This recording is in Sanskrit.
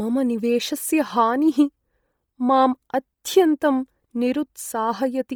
मम निवेशस्य हानिः माम् अत्यन्तं निरुत्साहयति।